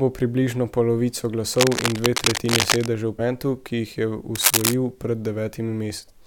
bo približno polovico glasov in dve tretjini sedežev v parlamentu, ki jih je osvojil pred devetimi meseci.